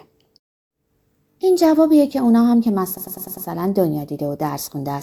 این جوابیه که اونا هم که مثلا دنیا دیده و درس خونده